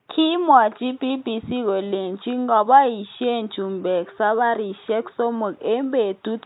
Kimwochi BBC kolenji ngoboishe chumbik sabarishek somok eng betut